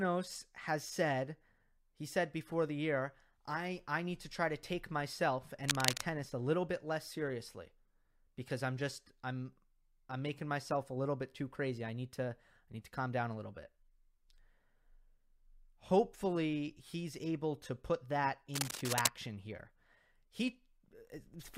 Stefanos has said he said before the year, I I need to try to take myself and my tennis a little bit less seriously because I'm just I'm I'm making myself a little bit too crazy. I need to I need to calm down a little bit. Hopefully he's able to put that into action here. He